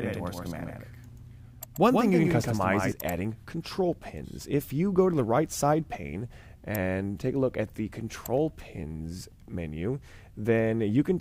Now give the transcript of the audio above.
that into our schematic. One thing you can customize is adding control pins. If you go to the right side pane and take a look at the control pins menu, then you can